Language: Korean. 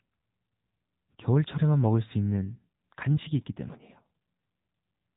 겨울철에만 먹을 수 있는 간식이 있기 때문이에요.